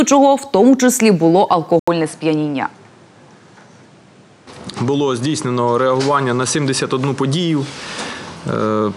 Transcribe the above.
чого в тому числі було алкогольне сп'яніння. Було здійснено реагування на 71 подію. Е,